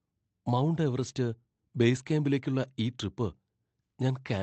mount Everest base ക്യാമ്പിലേക്കുള്ള ഈ trip ഞാൻ